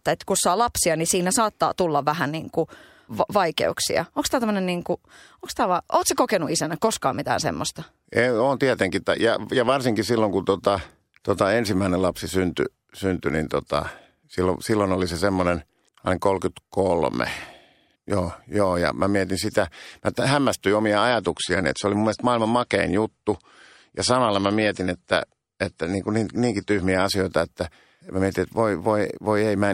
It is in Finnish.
että kun saa lapsia, niin siinä saattaa tulla vähän niin kuin va- vaikeuksia? Onko tämä tämmöinen niin kuin, onko tämä vaan, ootko kokenut isänä koskaan mitään semmoista? Ei, on tietenkin. Ja, ja varsinkin silloin, kun tota, tota ensimmäinen lapsi syntyi, synty, niin tota, silloin, silloin oli se semmoinen aina 33. Joo, joo, ja mä mietin sitä, mä hämmästyin omia ajatuksiani, että se oli mun mielestä maailman makein juttu. Ja samalla mä mietin, että, että niin kuin niin, niinkin tyhmiä asioita, että mä mietin, että voi, voi, voi ei, mä en